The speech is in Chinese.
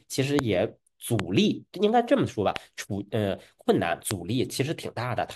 其实也阻力，应该这么说吧，处呃困难阻力其实挺大的。他